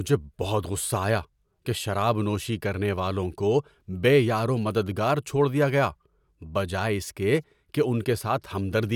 مجھے بہت غصہ آیا کہ شراب نوشی کرنے والوں کو بے یار و مددگار چھوڑا دیا گیا، بجائے اس کے کہ ان کے ساتھ ہمدردی